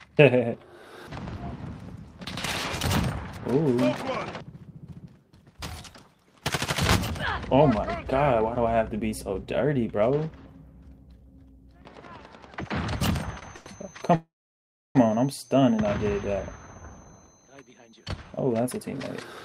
good. Ooh. Oh my god, why do I have to be so dirty, bro? Come on, I'm stunned and I did that. Oh, that's a teammate.